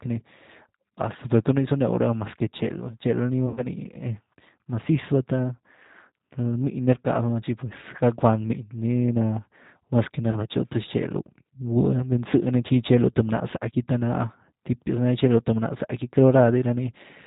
ni, ¡azu! ¿Per tu nii zunew rh ah? Mas que txélu, txelu ni va canii maziz va te miny ni rckazu na the tchi gack gwand miny, nina mas que nada tchu th txelu, bgwy venzëni te tchi gitchelu th bná zack gy te na tipias na gytchelu th bná zack gy, queity ru rá di arny